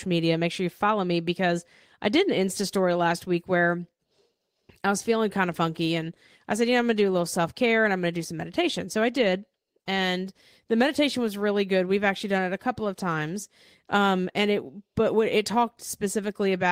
media, make sure you follow me because I did an Insta story last week where I was feeling kind of funky and I said, you know, I'm going to do a little self-care and I'm going to do some meditation. So I did. And the meditation was really good. We've actually done it a couple of times. Um and it but what it talked specifically